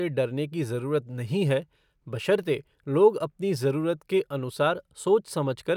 से डरने की जरूरत नहीं है बशर्ते लोग अपनी जरूरत के अनुसार सोच समझ कर